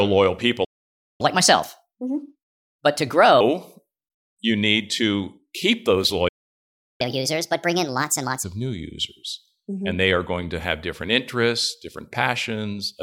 loyal people like myself. Mm-hmm. But to grow, you need to keep those loyal users, but bring in lots and lots of new users. Mm-hmm. And they are going to have different interests, different passions,